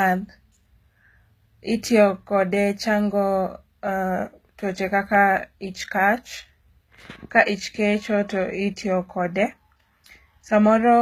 amadh. Itiyo kode chango twoche kaka ich kach. Ka ich kecho to itiyo kode. Samoro